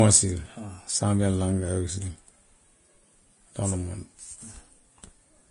saŋ weŋ langi, a ye wo sii le.